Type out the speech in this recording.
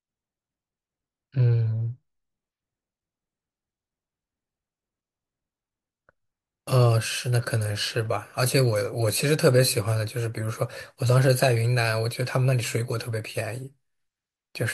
嗯。呃，是的，可能是吧。而且我我其实特别喜欢的就是，比如说我当时在云南，我觉得他们那里水果特别便宜，就是